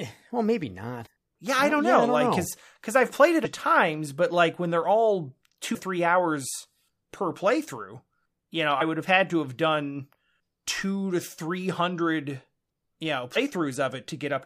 well, maybe not. Yeah, I don't know. Yeah, I don't like, cause, cause I've played it of times, but like when they're all two three hours per playthrough, you know, I would have had to have done two to three hundred, you know, playthroughs of it to get up